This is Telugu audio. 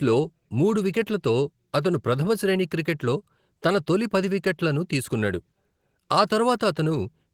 మూడు వికెట్లతో, అతను ప్రధమ శ్రేణి క్రికెట్లో తన తొలి పది వికెట్లను తీసుకున్నాడు, ఆ తర్వాత అతను